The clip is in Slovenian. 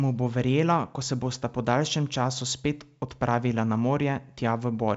mu bo verjela, ko se bosta po daljšem času spet odpravila na morje, tja v